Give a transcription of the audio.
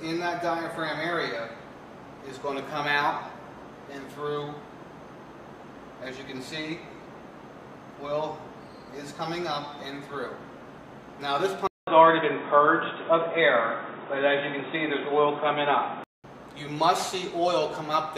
in that diaphragm area is going to come out and through as you can see oil is coming up and through now this pump has already been purged of air but as you can see there's oil coming up you must see oil come up